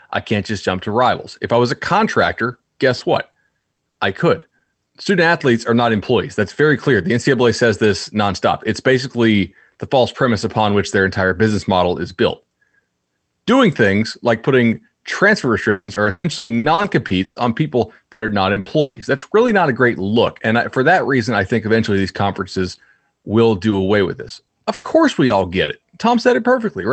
I can't just jump to rivals. If I was a contractor, guess what? I could student athletes are not employees. That's very clear. The NCAA says this nonstop. It's basically the false premise upon which their entire business model is built. Doing things like putting transfer restrictions are essentially non competes on people that are not employees. That's really not a great look. And I, for that reason, I think eventually these conferences will do away with this. Of course, we all get it. Tom said it perfectly,